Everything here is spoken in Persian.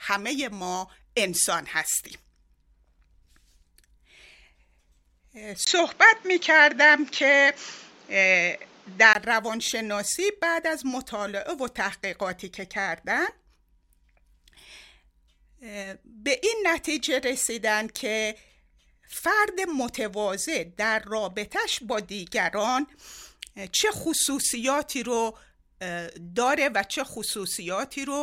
همه ما انسان هستیم صحبت می کردم که در روانشناسی بعد از مطالعه و تحقیقاتی که کردن به این نتیجه رسیدن که فرد متوازه در رابطش با دیگران چه خصوصیاتی رو داره و چه خصوصیاتی رو